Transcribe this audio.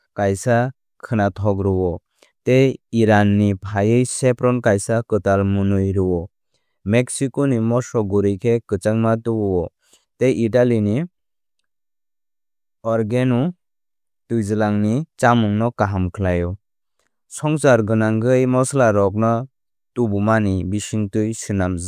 kaisa khwnathok rwo tei Irani phaiwi saffron kaisa kwtal mwnwi rwo. Mexico ni moso guri khe kwchangma tubuo tei Italy ni organo twijlangni chamung no kaham khlaio. Swngchar gwnangwi masalarokno tubumani bising tẃi swnamjak